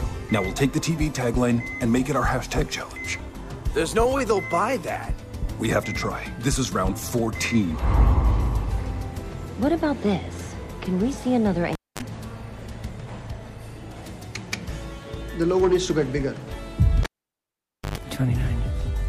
Now we'll take the TV tagline and make it our hashtag challenge. There's no way they'll buy that. We have to try. This is round 14. What about this? Can we see another angle? The logo needs to get bigger. 29.